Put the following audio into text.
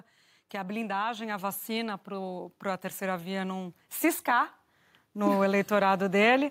que é a blindagem, a vacina para a terceira via não ciscar no eleitorado dele.